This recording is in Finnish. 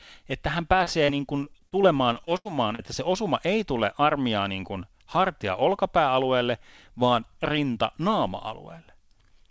että hän pääsee niin kuin tulemaan osumaan, että se osuma ei tule armiaa niin kuin hartia olkapääalueelle, vaan rinta naama-alueelle.